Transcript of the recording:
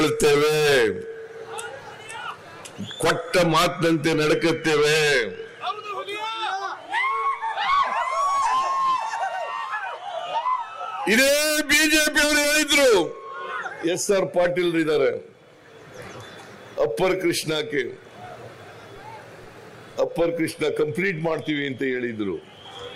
ನಡ್ಕೊಳ್ತೇವೆ ಕೊಟ್ಟ ಮಾತಿನಂತೆ ನಡ್ಕತ್ತೇವೆ ಇದೇ ಬಿಜೆಪಿ ಅವರು ಹೇಳಿದ್ರು ಎಸ್ ಆರ್ ಪಾಟೀಲ್ ಇದ್ದಾರೆ ಅಪ್ಪರ್ ಕೃಷ್ಣಕ್ಕೆ ಅಪ್ಪರ್ ಕೃಷ್ಣ ಕಂಪ್ಲೀಟ್ ಮಾಡ್ತೀವಿ ಅಂತ ಹೇಳಿದ್ರು